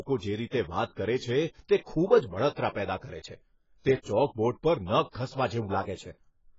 લોકો જે રીતે વાત કરે છે તે ખૂબ જ બળતરા પેદા કરે છે, તે ચોકબોર્ડ પર નખ ઘસવા જેવું લાગે છે.